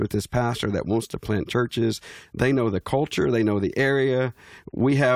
with this pastor that wants to plant churches. They know the culture, they know the area. We have